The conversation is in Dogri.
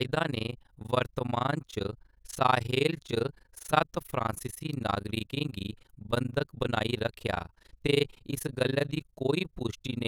ने वर्तमान च साहेल च सत्त फ्रांसीसी नागरिकें गी बंधक बनाई रक्खेआ ते इस गल्लै दी कोई पुश्टी